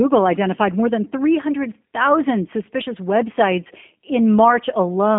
Google identified more than 300,000 suspicious websites in March alone.